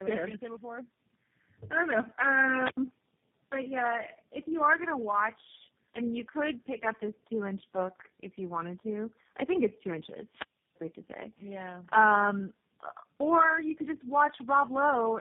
going to say before? I don't know. Um but yeah, if you are gonna watch, I mean, you could pick up this two-inch book if you wanted to. I think it's two inches. safe to say. Yeah. Um, or you could just watch Rob Lowe